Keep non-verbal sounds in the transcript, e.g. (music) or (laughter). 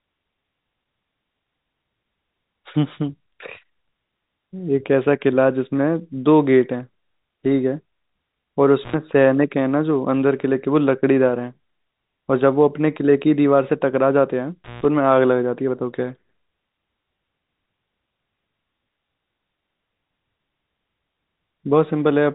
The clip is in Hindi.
(laughs) एक ऐसा किला है जिसमें दो गेट हैं ठीक है और उसमें सैनिक हैं ना जो अंदर किले के वो लकड़ीदार हैं और जब वो अपने किले की दीवार से टकरा जाते हैं तो उनमें आग लग जाती है बताओ क्या है बहुत सिंपल है आप